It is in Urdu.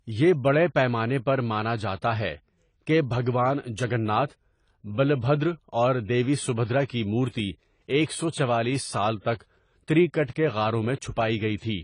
یہ بڑے پیمانے پر مانا جاتا ہے کہ بھگوان جگن ناتھ، بلبھدر اور دیوی سبھدرا کی مورتی ایک سو چوالیس سال تک تری کٹ کے غاروں میں چھپائی گئی تھی۔